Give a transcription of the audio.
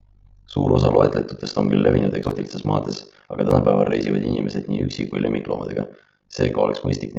Suur osa loetletutest on küll levinud eksootilistes maades, aga tänapäeval reisivad inimesed nii üksi kui lemmikloomadega, seega oleks mõistlik